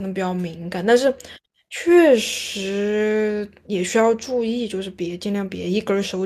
能比较敏感，但是确实也需要注意，就是别尽量别一根儿手